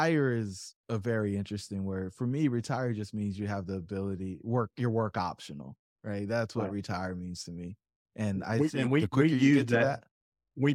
is a very interesting word. For me, retire just means you have the ability, work, your work optional, right? That's what right. retire means to me. And I we, think and we, the quicker we you get that, that we